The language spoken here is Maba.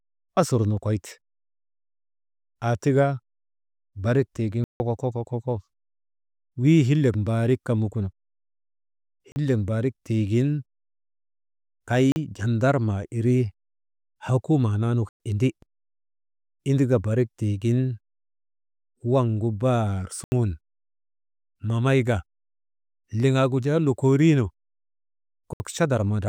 asur nokoy ti, bariktii gin koko, koko wii hillek baarik kaa mukuno hillek mbaarik tiigin kay jandarmaa hokumaa naanu kaa indi, Indika barik tiigin waŋgu baar suŋun mamayka liŋaagu jaa lokooriinu kok chadar mandrake.